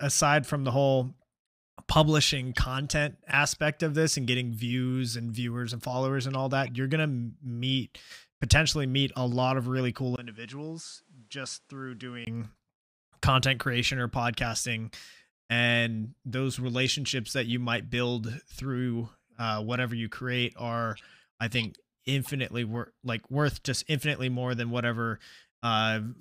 aside from the whole publishing content aspect of this and getting views and viewers and followers and all that, you're going to meet potentially meet a lot of really cool individuals just through doing content creation or podcasting and those relationships that you might build through uh, whatever you create are i think infinitely worth like worth just infinitely more than whatever uh